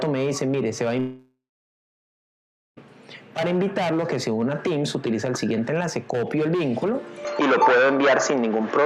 me dice, mire, se va a Para invitarlo que se una a Teams, utiliza el siguiente enlace, copio el vínculo y lo puedo enviar sin ningún problema,